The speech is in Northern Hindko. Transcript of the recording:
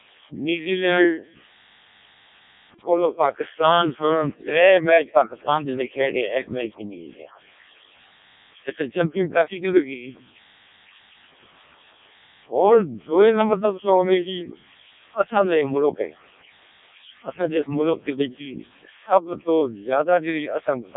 نیوزی لینڈ کولو پاکستان فرام تڑے میچ۔ پاکستان میں کھیلے اک میچ وی نہ جتیا۔ پھر چیمپئن ٹرافی کتھّر گئی جی؟ اور دو نمبر تے میں اکھّے ملک آ۔ اصل جس ملک توں بیتی سب توں زیادہ چڑھی۔ اصل